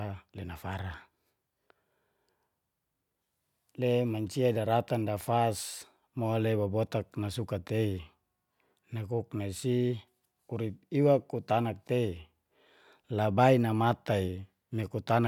le nafara. Le mancia daratan dafas mole baba botak nasuka tei, nakuk nai si, urip ira kutanak tei. Lebai namat i me kutanak